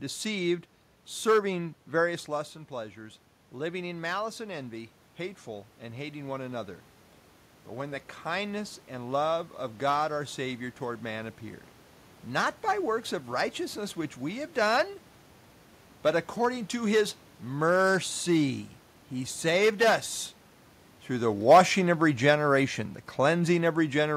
deceived, serving various lusts and pleasures, living in malice and envy hateful, and hating one another. But when the kindness and love of God our Savior toward man appeared, not by works of righteousness which we have done, but according to his mercy, he saved us through the washing of regeneration, the cleansing of regeneration,